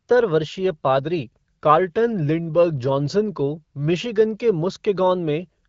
वर्षीय पादरी Carlton Lindberg Johnson को मिशिगन के मुस्केगॉन में